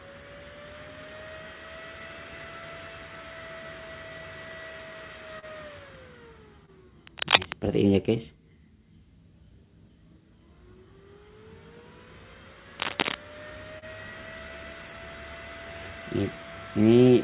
seperti ini ya guys ini,